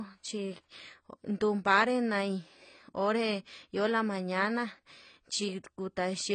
chin ndunvare nai onré ndio la mañana chi kuta